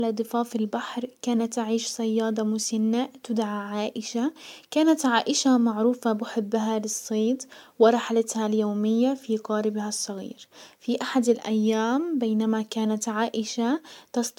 ضفاف البحر كانت تعيش صيادة مسنة تدعى عائشة. كانت عائشة معروفة بحبها للصيد ورحلتها اليومية في قاربها الصغير. في احد الايام بينما كانت عائشة تصطاد